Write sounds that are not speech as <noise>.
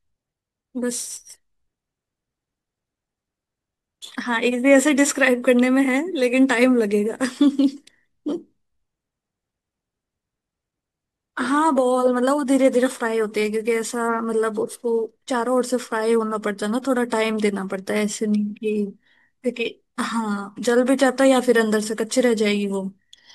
बस हाँ इजी ऐसे डिस्क्राइब करने में है लेकिन टाइम लगेगा <laughs> हाँ बॉल मतलब वो धीरे धीरे फ्राई होती है क्योंकि ऐसा मतलब उसको चारों ओर से फ्राई होना पड़ता है ना थोड़ा टाइम देना पड़ता है ऐसे नहीं कि क्योंकि हाँ जल भी जाता है या फिर अंदर से कच्ची रह जाएगी वो